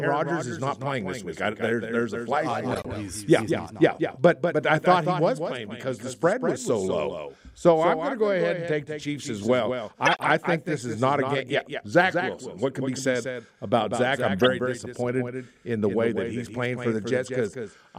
Aaron Rodgers is not playing this week. I, there's there's a flash. Uh, no, he's yeah, he's not. Yeah, no. but but I thought he was playing because the spread was so low. So I'm going to go ahead and take the Chiefs as well. I, I think this is not a game. Yeah, Zach Wilson. What can be said about Zach? I'm very disappointed in the way that he's playing for the Jets because